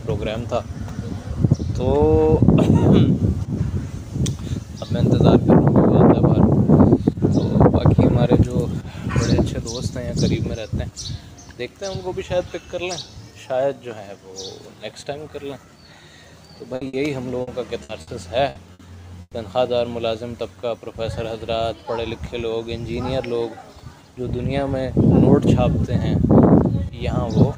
programme था तो मैं इंतज़ार कर रहा हूँ आता है बाहर तो बाकी हमारे जो बड़े अच्छे दोस्त हैं या करीब में रहते हैं देखते हैं उनको भी शायद पिक कर लें शायद जो है वो नेक्स्ट टाइम कर लें तो भाई यही हम लोगों का कैथारसिस है तनख्वाहदार मुलाजिम तबका प्रोफेसर हजरात पढ़े लिखे लोग इंजीनियर लोग जो दुनिया में नोट छापते हैं यहाँ वो